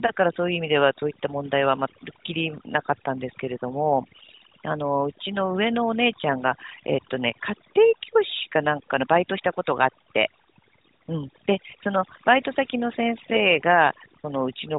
だからそういう意味ではそういった問題はまるっきりなかったんですけれども、あの、うちの上のお姉ちゃんが、えっとね、家庭教師かなんかのバイトしたことがあって、うん。で、そのバイト先の先生が、そのうちの